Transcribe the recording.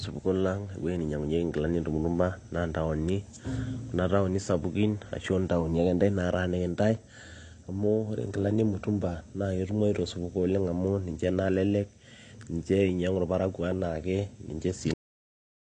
tusupulo lang ewueji ninyiang'unyieki inkilani emutumba naa intaoni kuna taoni sapukin ashu intaoni akentae nataaniki intae amu ore inkilani emutumba naaketumoi tosupuko oleng emu ninche nalelek ninche einyiang'u irparakuo enaake ninche sii